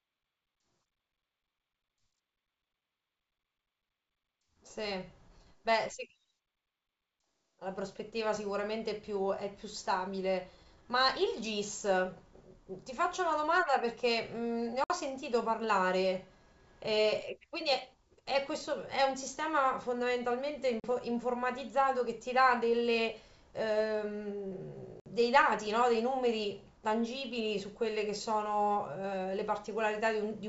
Sì. Beh, sì. la prospettiva sicuramente è più, è più stabile. Ma il GIS, ti faccio una domanda perché mh, ne ho sentito parlare. E quindi è, è questo, è un sistema fondamentalmente info- informatizzato che ti dà delle, ehm, dei dati, no? Dei numeri tangibili su quelle che sono eh, le particolarità di un, di